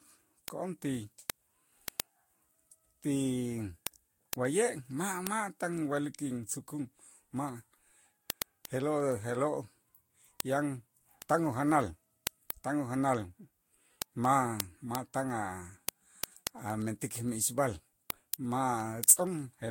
ko'on ti ti wa'ye' ma' ma' tan inwa'lik insukun ma' je'lo' je'lo' yan tan ujanal tan ujanal ma' tan a- amentik mixb'al ma' tz'on